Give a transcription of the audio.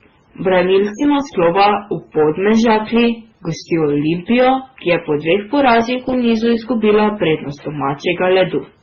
Branilci naslova v Podmežakli gostijo Olimpijo, ki je po dveh porazih v nizu izgubila prednost domačega ledu.